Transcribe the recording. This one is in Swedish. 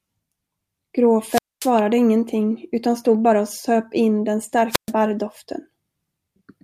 Gråfäll svarade ingenting, utan stod bara och söp in den starka barrdoften.